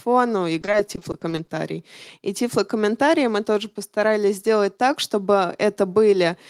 играет тифлокомментарий. И тифлокомментарии мы тоже постарались сделать так, чтобы это были